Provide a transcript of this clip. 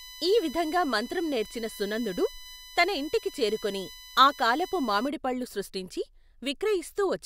ఈవిధంగా మంత్రం నేర్చిన సునందుడు, తన ఇంటికి చేరుకొని, ఆకాలపు మామిడి పళ్ళు సృష్ఠించి, విక్రయిస్తూ